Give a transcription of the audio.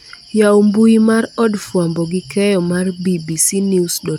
Yaw mbui mar od fwambo gi keyo mar b.b.c news.